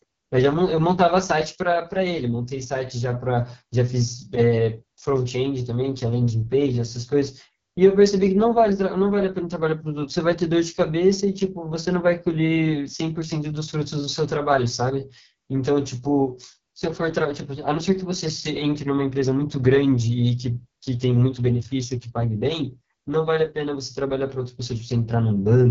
Mas já mon- eu montava site para ele, montei site já para, já fiz é, front-end também, que é landing page, essas coisas. E eu percebi que não vale, tra- não vale a pena trabalhar produto. Você vai ter dor de cabeça e, tipo, você não vai colher 100% dos frutos do seu trabalho, sabe? Então, tipo, se eu for, tra- tipo, a não ser que você se- entre numa empresa muito grande e que, que tem muito benefício, que pague bem, não vale a pena você trabalhar para outra pessoa, tipo, você entrar num banco,